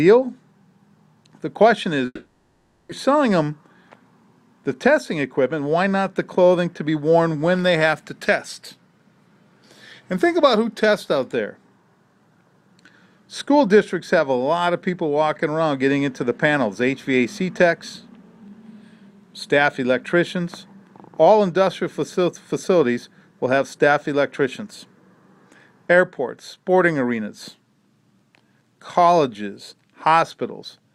The question is, selling them the testing equipment, why not the clothing to be worn when they have to test? And think about who tests out there. School districts have a lot of people walking around getting into the panels HVAC techs, staff electricians. All industrial facilities will have staff electricians. Airports, sporting arenas, colleges, hospitals,